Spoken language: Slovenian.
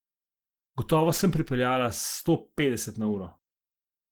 Gotovo sem pripeljala s sto petdeset na uro.